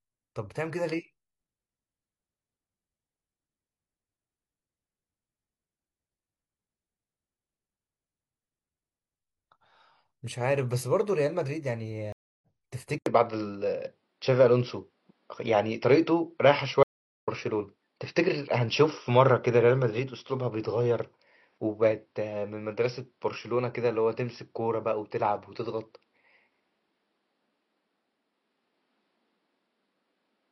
طب بتعمل كده ليه مش عارف بس برضه ريال مدريد يعني تفتكر بعد ال- تشافي الونسو يعني طريقته رايحه شويه برشلونه تفتكر هنشوف مره كده ريال مدريد اسلوبها بيتغير وبقت آه، من مدرسه برشلونه كده اللي هو تمسك كوره بقى وتلعب وتضغط